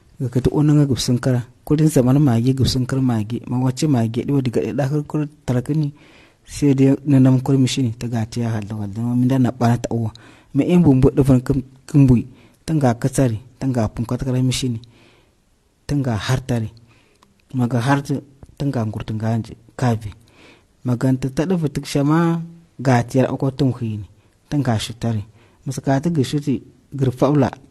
Gi kiti unurnga, gip sin kira, kulin zamanir maggi gip sinkir maggi mi waci maggi ɗiwa daga ɗiɗɗahikur targu ni sai de nunumkur mishi ni, tiga tiya hathu hathu wami ndana tani ta u wa mi imim mbum mbwa ɗivini kim kin mbwiy tin ga ki tsari, tinga punkir ata kira mishini ting ga har tari, mi gir harta, tin nga gurti ganji ka vi, mi ganta ta divir tiksha ma, ga tiyari akwa tuhumir khiy ni, tin nga shutari, mi sakati gi shuti, gir fwabila